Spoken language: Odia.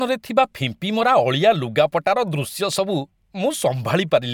ଥିବା ଫିମ୍ପିମରା ଅଳିଆ ଲୁଗାପଟାର ଦୃଶ୍ୟ ସବୁ ମୁଁ ସମ୍ଭାଳି ପାରିଲି